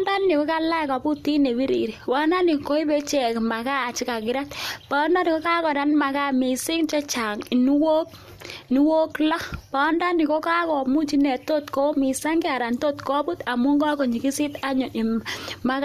ko kalach kobutit ne birir, boyondooni koibe ichek makaa chekakirat, boyondoni ko kakorat makaa mising chechang inuok inuok loo, boyondoni ko kakomuch inee tot koumisang'e aran tot kobut amun kakonyikisit anyun makaa